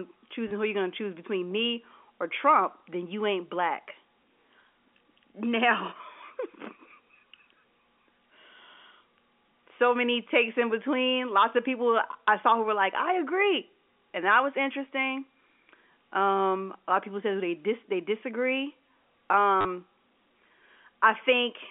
choosing who you're going to choose between me or Trump, then you ain't black." Now. so many takes in between. Lots of people I saw who were like, I agree. And that was interesting. Um, a lot of people said who they dis- they disagree. Um, I think